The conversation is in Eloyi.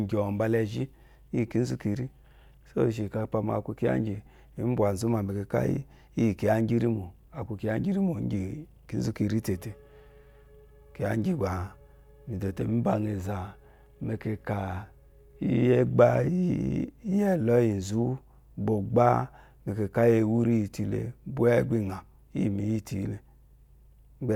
ŋgyɔ̀ɔ̀ mbala ɛzhí íyì kínzú kì rí. So ìshikapa mà a kwu kyiya íŋgyì kǐ mbwà nzú ma mɛkɛkà íyì, íyì kyiya íŋgyì írímò. A kwu kyiya íŋgyì írímò íŋgyì kínzú kì rí tete. Kyiya íŋgyì gbà mì dò te mǐ bà ŋa ɛzà mɛkɛkà íyì ɛ́gbá íyì ɛ̀lɔ́yì nzú gbà ò gbá mɛkɛkà íyì ewírí íyì te i yi le bwɛ́ɛ́ gbá i ŋà wù, íyì mi yítù yí le.